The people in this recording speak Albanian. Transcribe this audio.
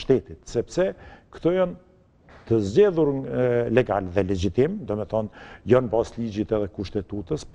shtetit, sepse këto janë të zgjedhur legal dhe legjitim, do me tonë jënë pas ligjit edhe kushtetutës,